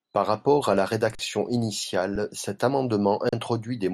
Par rapport à la rédaction initiale, cet amendement introduit des